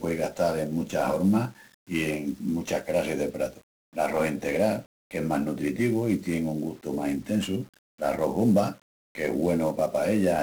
puei gastal en muchas hormas i en muchas crassis de pratus, l'arrós integral, qu'es más nutritivu i tien un gustu más intesu; l'arrós bomba, qu'es güenu pa paellas